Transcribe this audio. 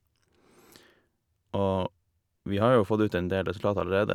Og vi har jo fått ut en del resultater allerede.